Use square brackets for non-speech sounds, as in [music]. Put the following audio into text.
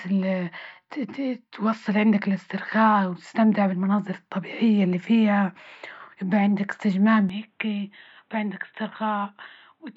مثل [unintelligible] توصل عندك الاسترخاء، وتستمتع بالمناظر الطبيعية إللي فيها يبقى عندك استجمام هيكي، ويبق عندك استرخاء،